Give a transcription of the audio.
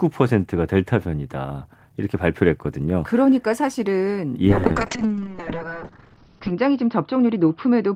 99%가 델타 변이다. 이렇게 발표를 했거든요. 그러니까 사실은 예. 영국 같은 나라가 굉장히 지금 접종률이 높음에도